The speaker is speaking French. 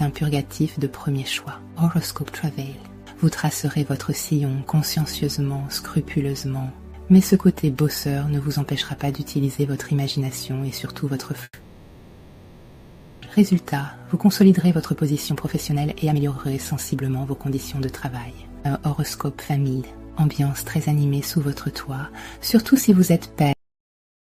un purgatif de premier choix. Horoscope Travail vous tracerez votre sillon consciencieusement, scrupuleusement, mais ce côté bosseur ne vous empêchera pas d'utiliser votre imagination et surtout votre flair Résultat, vous consoliderez votre position professionnelle et améliorerez sensiblement vos conditions de travail. Un horoscope famille, ambiance très animée sous votre toit, surtout si vous êtes père